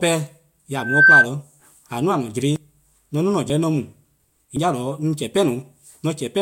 'pehn, :yee' :a mu 'de 'kwla, :a 'duo: :a-a; 'jlehn+-', :mor 'on 'duo: 'an 'jlehn-' 'on mu, :yee' on chehn 'pehluh' :mor 'on chehn